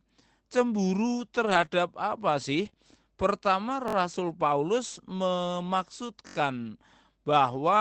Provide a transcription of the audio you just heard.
Cemburu terhadap apa sih? Pertama Rasul Paulus memaksudkan bahwa